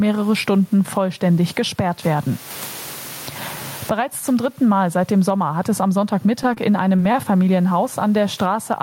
mehrere Stunden vollständig gesperrt werden. Bereits zum dritten Mal seit dem Sommer hat es am Sonntagmittag in einem Mehrfamilienhaus an der Straße